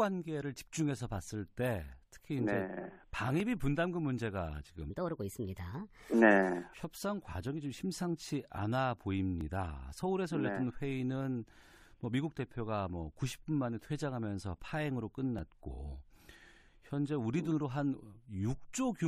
관계를 집중해서 봤을 때 특히 이제 네. 방위비 분담금 문제가 지금 떠오르고 있습니다. 네. 협상 과정이 좀 심상치 않아 보입니다. 서울에서 네. 열렸던 네. 회의는 뭐 미국 대표가 뭐 90분 만에 퇴장하면서 파행으로 끝났고 현재 우리 돈으로 한 6조